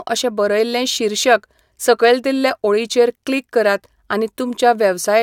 अशें बरयल्लें शीर्षक सकयल दिल्ले ओळीचेर क्लिक करात आनी तुमच्या वेवसायाचे